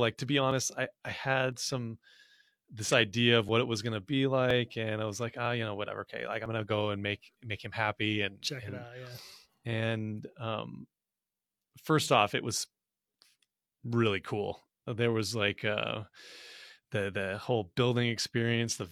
like to be honest, I, I had some this idea of what it was going to be like and i was like ah you know whatever okay like i'm going to go and make make him happy and check and, it out yeah and um first off it was really cool. Uh, there was like uh, the the whole building experience, the